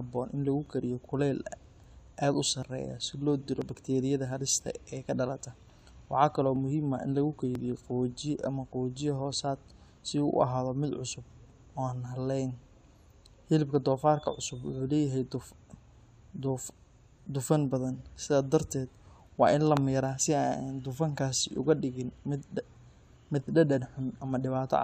habboon in lagu kariyo kulayl aad u sarreeya si loo dilo bakteeriyada halista ah ee ka dhalata. Waxa kale oo muhiim ah in lagu kaydiyo qaboojiye ama qaboojiye hoosaad si uu u ahaado mid cusub oo aan hallayn. Hilibka dofarka cusub wuxuu leeyahay dufan badan, sidaa darteed waa in la miiraa si aanay dufankaasi uga dhigin mid dhadhan xun ama dhibaato